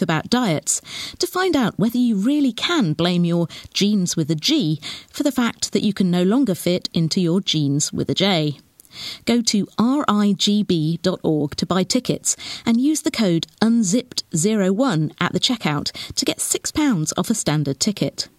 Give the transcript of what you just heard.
About Diets, to find out whether you really can blame your genes with a G for the fact that you can no longer fit into your genes with a J. Go to rigb.org to buy tickets and use the code UNZIPPED01 at the checkout to get £6 off a standard ticket.